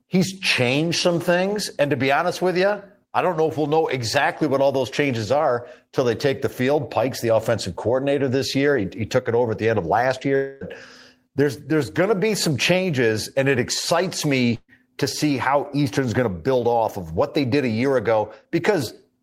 He's changed some things. And to be honest with you, I don't know if we'll know exactly what all those changes are till they take the field. Pike's the offensive coordinator this year. He, he took it over at the end of last year, but there's there's going to be some changes, and it excites me to see how Eastern's going to build off of what they did a year ago because